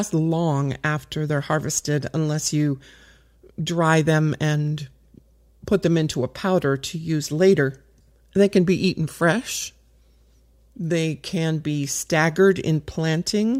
last long after they're harvested unless you dry them and put them into a powder to use later. They can be eaten fresh, they can be staggered in planting,